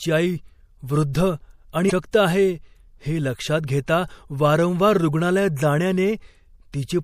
आई वृद्ध आणि अशक्त आहे हे लक्षात घेता, वारंवार रुग्णालयात जाण्याने तिची